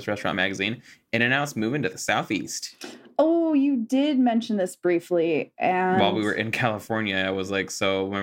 restaurant magazine. It announced moving to the southeast. Oh, you did mention this briefly, and while we were in California, I was like, so remember